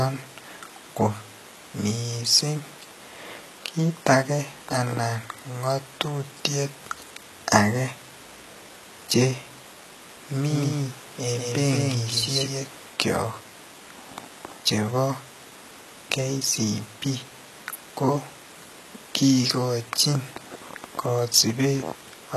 Koe mising kit age anan ngetutiet age chemi en benkishrk kyok chebo KCB ko ikochin kasibet